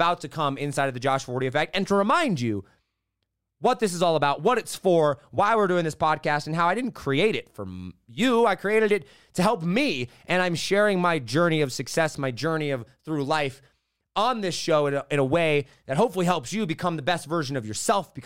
about to come inside of the Josh Forti Effect, and to remind you what this is all about, what it's for, why we're doing this podcast, and how I didn't create it for you. I created it to help me, and I'm sharing my journey of success, my journey of through life on this show in a, in a way that hopefully helps you become the best version of yourself, become